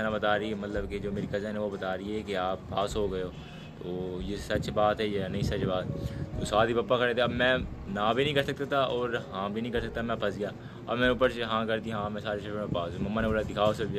نہ بتا رہی مطلب کہ جو میری کزن ہے وہ بتا رہی ہے کہ آپ پاس ہو گئے ہو تو یہ سچ بات ہے یا نہیں سچ بات تو ساتھ ہی پپا کھڑے تھے اب میں نہ بھی نہیں کر سکتا تھا اور ہاں بھی نہیں کر سکتا میں پھنس گیا اب میں اوپر سے ہاں کر دی ہاں میں سارے سبجیکٹ میں پاس ہوں مما نے بولا دکھاؤ سبجیکٹ